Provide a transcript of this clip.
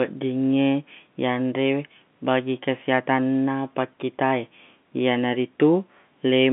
weddingnge yanre bagi keseatanna pakkita e iyanaritu